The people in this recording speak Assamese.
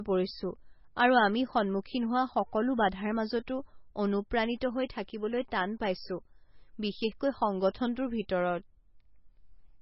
পৰিছোঁ আৰু আমি সন্মুখীন হোৱা সকলো বাধাৰ মাজতো অনুপ্ৰাণিত হৈ থাকিবলৈ টান পাইছোঁ, বিশেষকৈ সংগঠনটোৰ ভিতৰত।।